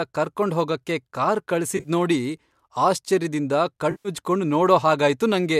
ಕರ್ಕೊಂಡ್ಹೋಗಕ್ಕೆ car ಕಳ್ಸಿದ್ದಿದ್ನೋಡಿ ಆಶ್ಚರ್ಯದಿಂದ ಕಣ್ಣುಜ್ಕೊಂಡ್ ನೋಡೋ ಹಾಗಾಯ್ತು ನಂಗೆ.